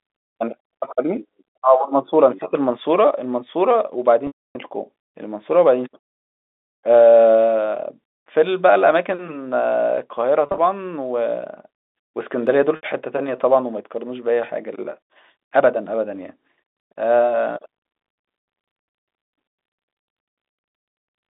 أنا- أقاليم أو المنصورة نسيت المنصورة المنصورة وبعدين الكوم المنصورة وبعدين آه في ال- بقى الأماكن آه، القاهرة طبعا و- واسكندرية دول في حتة تانية طبعا وما يتقارنوش بأي حاجة لا أبدا أبدا يعني آه